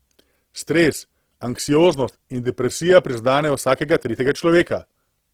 Stres, anksioznost in depresija prizadenejo vsakega tretjega človeka.